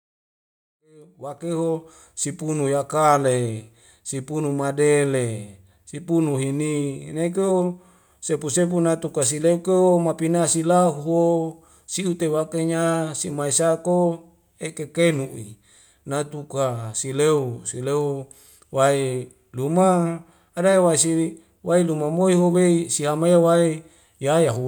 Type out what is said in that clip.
tetui nenak e wakeho sipunu yakaie sipunu madele sipunuhini neko sepu sepu natuka sileko mapina silau ho si'utewakanya si mae sako ekekei mu'i natuka sileu sileu wae luma ane wae si wae luma moi hobeis siama e wae yaya